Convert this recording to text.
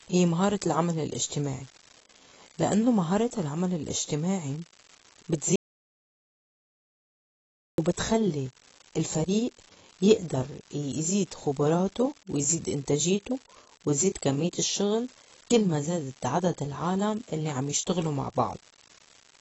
هيّ مهارة العمل الاجتماعي، لإنّو مهارة العمل الاجتماعي بتزيد وبتخلّي الفريق يِقدر يزيد خُبُراته ويزيد إنتاجيته ويزيد كمّية الشِّغِل كل ما زادت عدد العالم إلّي عم يشتغلو مع بعض،